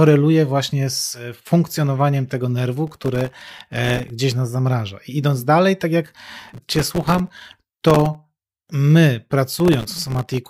koreluje właśnie z e, funkcjonowaniem tego nerwu, który e, gdzieś nas zamraża. I idąc dalej, tak jak Cię słucham, to my pracując w somatiku